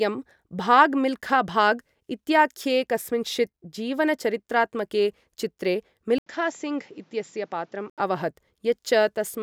'भाग् मिल्खा भाग्' इत्याख्ये कस्मिँश्चित् जीवनचरित्रात्मके चित्रे मिल्खासिङ्घ् इत्यस्य पात्रम् अवहत्, यच्च तस्मै